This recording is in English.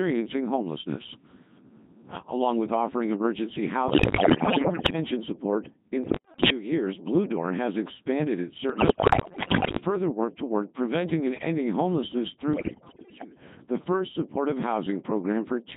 experiencing homelessness. Along with offering emergency housing and housing retention support, in the past two years, Blue Door has expanded its service offering to further work toward preventing and ending homelessness through inclusion, the first supportive housing program for two